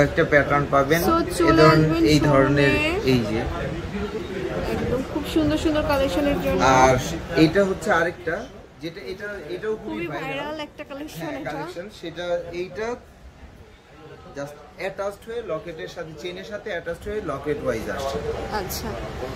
কয়েকটা প্যাটার্ন পাবেন এই ধরনের এই যে সুন্দর সুন্দর কালেকশনের জন্য আর এটা হচ্ছে আরেকটা যেটা এটা এটাও খুবই ভাইরাল একটা কালেকশন হ্যাঁ, এটা কালেকশন সেটা এইটা জাস্ট অ্যাটাচড হয়ে লকেটের সাথে চেনের সাথে অ্যাটাচড হয়ে লকেট ওয়াইজ আসছে আচ্ছা